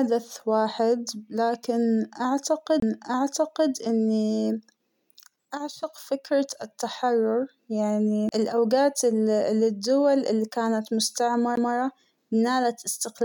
حدث واحد لكن أعتقد إنى اعشق فكرة التحرر ، يعنى الأوقات اللى الدول اللى كانت مستعمرة نالت